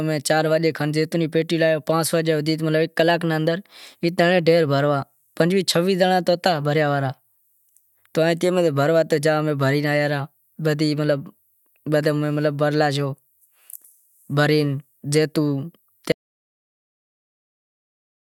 روں ہتو انیں کوئی فولہڈیوں روں ہتو کوئی پرانڑی میرپور ناں ای بدہاں پانجے گھراں زانونڑ لگا، ڈوکھ بھی تھے کال بھیڑا